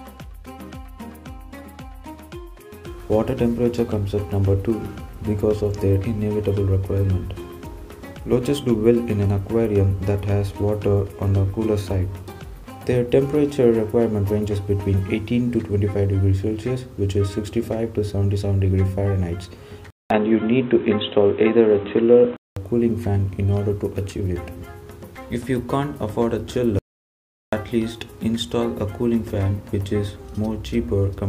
Water temperature comes at number 2 because of their inevitable requirement. Loaches do well in an aquarium that has water on the cooler side. Their temperature requirement ranges between 18 to 25 degrees Celsius, which is 65 to 77 degrees Fahrenheit, and you need to install either a chiller or a cooling fan in order to achieve it. If you can't afford a chiller, at least install a cooling fan which is more cheaper